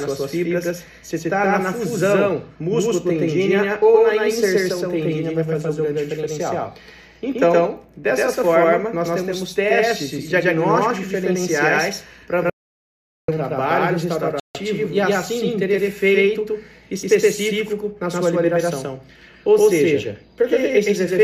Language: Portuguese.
nas suas fibras, se está na fusão músculo-tendínea ou na inserção tendínea vai fazer o grande diferencial. Então, Dessa forma, nós temos testes e diagnósticos diferenciais para você trabalho restaurativo e assim ter efeito específico na sua liberação. Ou seja, por que esses